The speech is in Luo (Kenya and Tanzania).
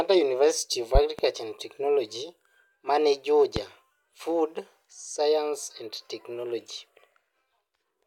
University of Agriculture and Technology mani Juja (Food Science and Technology).